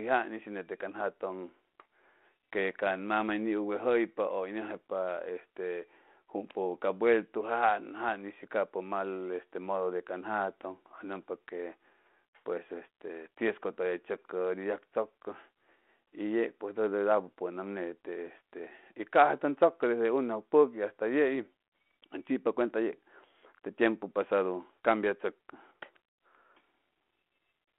jan ishi nete can jatʉŋ con que can mama hʉy niuwejʉypa ʉ hʉy nʉmjaypa este jum pʉwʉ vueltu jan jan ishi capʉ mal este mʉdʉ de can jatʉŋ nʉmpa que pues este tiuscʉtʉya hʉy tzʉcʉ ʉdi yag tzʉcʉ y yeg pues ʉd net apupʉnam nete este y ca'sa tʉn tzʉcʉ desde unejʉjpʉqui hasta yei ʉn chipa cuenta yeg te tiempu pasadu cambiachʉcʉ